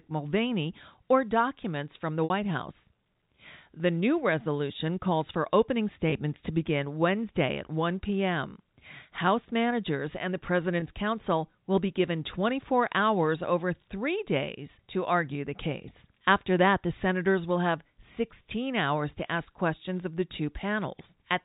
Mick Mulvaney, or documents from the White House. The new resolution calls for opening statements to begin Wednesday at 1 p.m. House managers and the President's Counsel will be given 24 hours over three days to argue the case. After that, the senators will have 16 hours to ask questions of the two panels. At